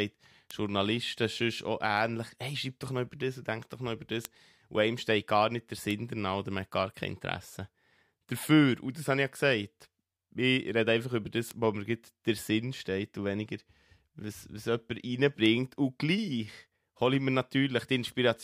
geht Journalisten sonst auch ähnlich, hey, schreib doch noch über das und denk doch noch über das und einem steht gar nicht der Sinn danach oder man hat gar kein Interesse. Dafür, und das habe ich ja gesagt, ich rede einfach über das, wo mir der Sinn steht und weniger was, was jemand reinbringt. Und gleich hole ich mir natürlich die Inspiration